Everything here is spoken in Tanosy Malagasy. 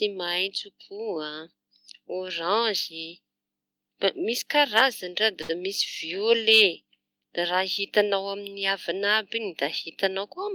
maitso koa ôranzy m- misy karaizañy raha da misy violet da raha hitañao amin'ny havany àby iñy da hitañao koa